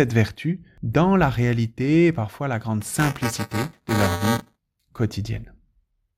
vertu dans la réalité et parfois la grande simplicité de leur vie